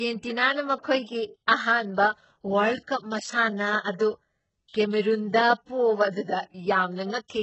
ꯑꯔꯖꯦꯟꯇꯤꯅꯥꯅ ꯃꯈꯣꯏꯒꯤ ꯑꯍꯥꯟꯕ world cup ꯃꯁꯥꯟꯅ ꯑꯗꯨ ꯀꯦꯃꯦꯔꯨꯟꯗ ꯄꯣꯕ ꯑꯗꯨꯗ ꯌꯥꯝꯅ ꯉꯛꯈꯤ